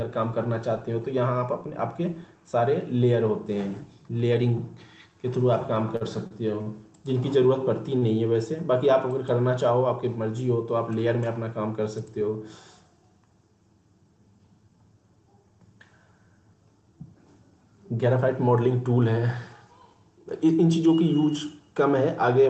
अगर काम करना चाहते हो तो यहाँ आप अपने आपके सारे लेयर होते हैं लेयरिंग के थ्रू आप काम कर सकते हो जिनकी ज़रूरत पड़ती नहीं है वैसे बाकी आप अगर करना चाहो आपकी मर्जी हो तो आप लेयर में अपना काम कर सकते हो ग्राफाइट मॉडलिंग टूल है इन चीज़ों की यूज कम है आगे